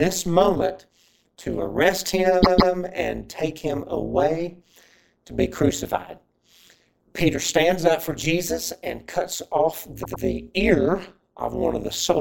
this moment to arrest him and take him away to be crucified. Peter stands up for Jesus and cuts off the ear of one of the